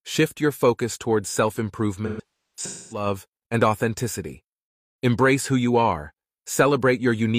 shift your focus towards self improvement, self love, and authenticity. Embrace who you are, celebrate your unique